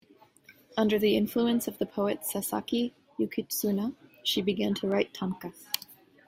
Under the influence of the poet Sasaki Yukitsuna, she began to write tanka.